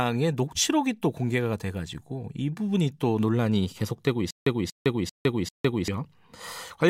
녹취록이 또 공개가 돼가지고 이 부분이 또 논란이 계속되고 있고요.